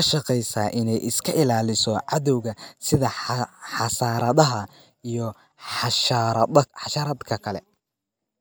shaqaysaa inay iska ilaaliso cadawga sida xasaradaha iyo xasharaadka kale.